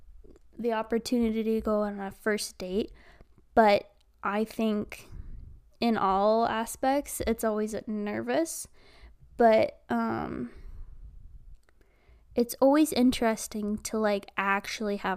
the opportunity to go on a first date, but I think in all aspects, it's always nervous, but um, it's always interesting to like actually have